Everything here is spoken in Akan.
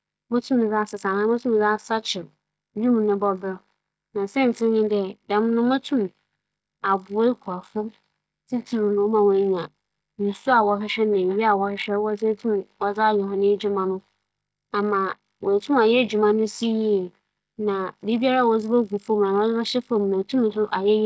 kɛse akyɛn dɛ mobotum enya tum wͻ wimu nsakrae a ͻba do. Siantsir nye dɛ, sɛ menya dɛm tum kɛse yi a, nkorͻfo bosuro na wͻdze obu bɛma me papaapa osiandɛ, dɛm tum no ma adze biara mepɛ dɛ meyɛ no m'ayɛ, dɛm ntsi m'abrabͻ so botu mpͻn, nkorͻfo pii na wͻbɛba me nkyɛn abɛgye mboa osian tum a okita